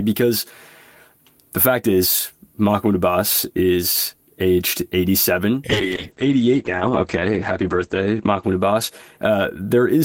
because the fact is Mahmoud Abbas is aged 87. 88. 88 now. Okay. Happy birthday, Mahmoud Abbas. Uh, there